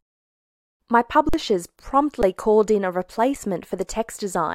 My publishers promptly called in a replacement for the text design,